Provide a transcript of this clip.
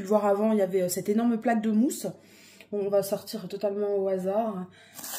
le voir avant, il y avait euh, cette énorme plaque de mousse. on va sortir totalement au hasard.